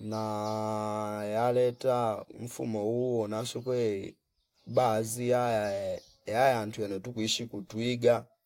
na yaleta mfumo huuo nasukwei baadhi ya- ya- yantu twele tukuishi kuu twiga